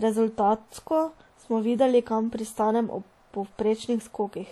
Rezultatsko smo videli, kam pristanem ob povprečnih skokih.